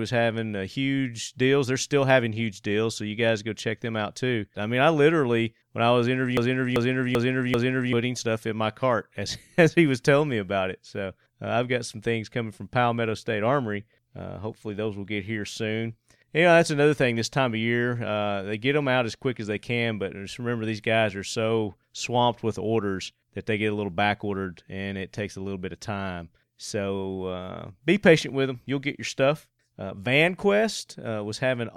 was having huge deals; they're still having huge deals, so you guys go check them out too. I mean, I literally when I was interviewing putting stuff in my cart as as he was telling me about it. So uh, I've got some things coming from Palmetto State Armory. Uh, hopefully, those will get here soon. You know, that's another thing this time of year. Uh, they get them out as quick as they can, but just remember these guys are so swamped with orders that they get a little back ordered and it takes a little bit of time. So uh, be patient with them. You'll get your stuff. Uh, VanQuest uh, was having